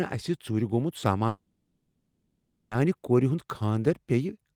نہٕ اسہ ژوٗرِ گومُت سامان میانِہ کور ہنٛد کھاندر پیٚیہ